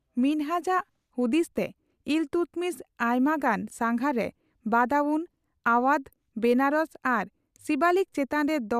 ᱢᱤᱱᱦᱟᱡᱽ ᱟᱜ ᱦᱩᱫᱤᱥᱛᱮ, ᱤᱞᱛᱩᱛᱢᱤᱥ ᱟᱭᱢᱟ ᱜᱟᱱ ᱥᱟᱜᱷᱟᱨ ᱨᱮ ᱵᱟᱫᱟᱣᱩᱱ, ᱟᱣᱣᱟᱫᱷ, ᱵᱮᱱᱟᱨᱚᱥ, ᱟᱨ ᱥᱤᱵᱟᱞᱤᱠ ᱪᱮᱛᱟᱱ ᱨᱮ